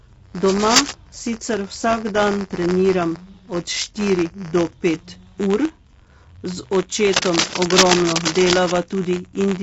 Doma sicer vsak dan treniram od štiri do pet ur, z očetom ogromno delava tudi